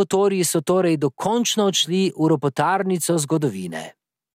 motorji so torej dokončno odšli v ropotarnico zgodovine.